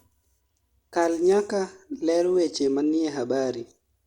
kal nyaka ler weche manie habari